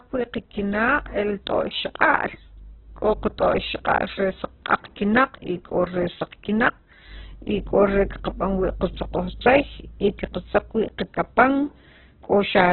wii' qakinaq' el t'o'y xaq'a'l k'o qat'o'y xaq'a'l re saq qaq kinaq' y k'o re qab'an wii' qatzoqojtzej y qatzaq wii' qakapn k'o xaran